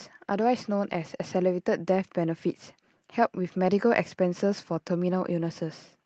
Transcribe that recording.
otherwise known as accelerated death benefits help with medical expenses for terminal illnesses